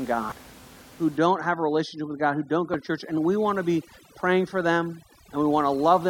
God, who don't have a relationship with God, who don't to church, and we want to be praying for them and we want to love